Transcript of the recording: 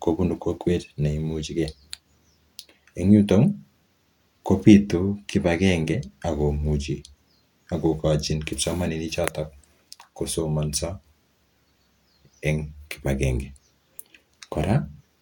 kobunu kokwet neimuchege. Kobitu kipagenge ak kogochin kipsomaninichoto kosomonso en kipagenge. Kora